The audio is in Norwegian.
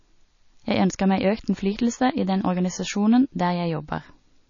Jeg ønsker meg økt innflytelse i den organisasjonen der jeg jobber.